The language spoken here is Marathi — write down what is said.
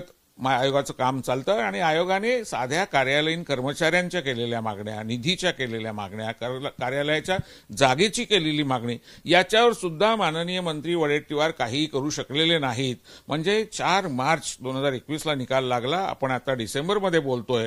आयोगाचं काम चालतं आणि आयोगाने साध्या कार्यालयीन कर्मचाऱ्यांच्या केलेल्या मागण्या निधीच्या केलेल्या मागण्या कार्यालयाच्या जागेची केलेली मागणी याच्यावर सुद्धा माननीय मंत्री वडेट्टीवार काही करू शकलेले नाहीत म्हणजे चार मार्च दोन हजार एकवीसला निकाल लागला आपण आता डिसेंबरमध्ये बोलतोय